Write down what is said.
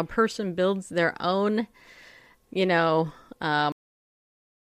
a person builds their own, you know, um,